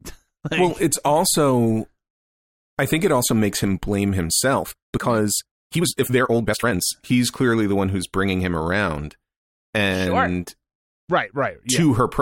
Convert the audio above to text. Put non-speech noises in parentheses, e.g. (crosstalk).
(laughs) like, well, it's also, I think it also makes him blame himself because he was if they're old best friends, he's clearly the one who's bringing him around, and. Sure. Right, right. Yeah. To her